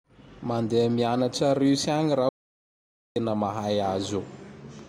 Mande mianatr a Russe agn raho tena mahay azo o!